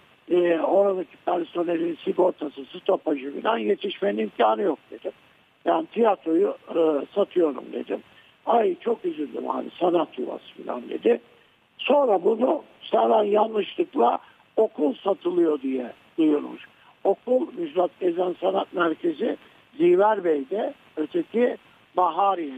e, oradaki personelin sigortası, stopajı falan yetişmenin imkanı yok dedim. Yani tiyatroyu e, satıyorum dedim. Ay çok üzüldüm hani sanat yuvası falan dedi. Sonra bunu Saran yanlışlıkla okul satılıyor diye duyurmuş. Okul Müjdat ezan Sanat Merkezi Ziver Bey'de öteki Bahariye'de